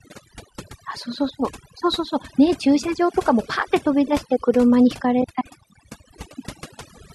あ、そうそうそう。そうそうそう。ね、駐車場とかもパーって飛び出して車にひかれたり。